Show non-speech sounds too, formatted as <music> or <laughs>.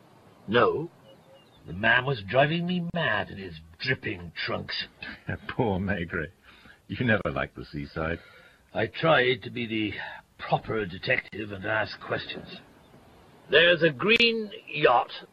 No. The man was driving me mad in his dripping trunks. <laughs> Poor Maigret. You never liked the seaside. I tried to be the proper detective and ask questions. There's a green yacht